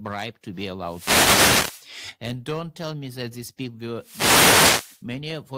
bribe to be allowed to go. And don't tell me that these people were misled. Many for